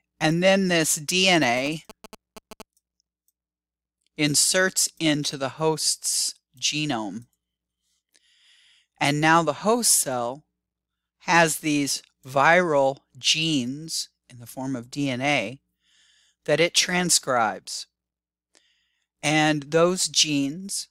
And then this DNA inserts into the host's genome. And now the host cell has these viral genes in the form of DNA that it transcribes. And those genes